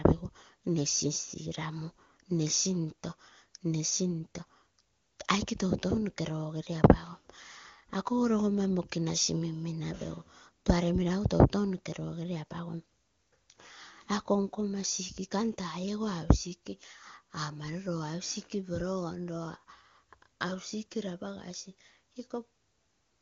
apegu nnee sisiramu nee sinto aike toutou noke regere apagom, akogo regoma mokinasi mim minapem tuare meraguu tou noke rogere apagom, ako nkoma sick amo taa ego hausik apaloo loo hausik parogom, hausik rapagasi iko